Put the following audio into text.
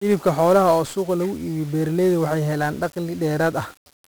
Hilibka xoolaha oo suuqa lagu iibiyo, beeralaydu waxay helaan dakhli dheeraad ah.